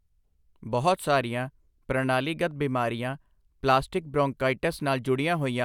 ਬਹੁਤ ਸਾਰੀਆਂ ਪ੍ਰਣਾਲੀਗਤ ਬਿਮਾਰੀਆਂ ਪਲਾਸਟਿਕ ਬ੍ਰੌਂਕਾਇਟਿਸ ਨਾਲ ਜੁੜੀਆਂ ਹੋਈਆਂ